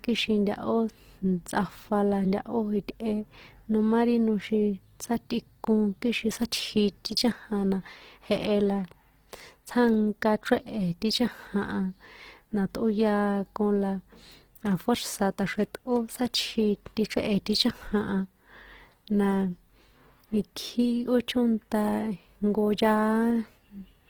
kixin ntahó ntsꞌafa la ntahó itꞌe, nomá ri noxin tsa tꞌikon kixin sátji ri chájan na jehe la tsjánkachréhe̱ ti chájan a, na ṭꞌóyakon la a̱fuérza̱ tꞌaxrjeṭꞌó sátsji tichréhe̱ ti chájan a, na ikjí ó chónṭá nko yaá